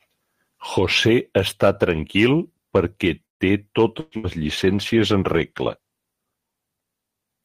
José està tranquil, perquè té totes les llicències en regla.